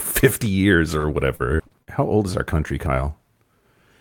years or whatever how old is our country kyle